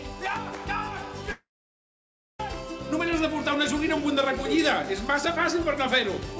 Només has de portar una joguina a un punt de recollida. És massa fàcil per no fer-ho.